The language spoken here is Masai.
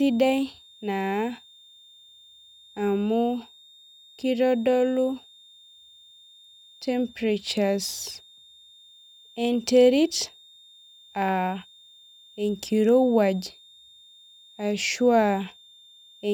kisidai naa amu, kitodolu temperatures enterit ah enkiruwuaj ashu ah